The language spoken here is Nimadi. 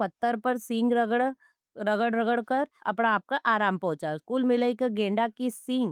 पत्तर पर सींग रगड, रगड-रगड कर अपना आपका आराम पोचाए। कुल मिले गेंडा की सींग,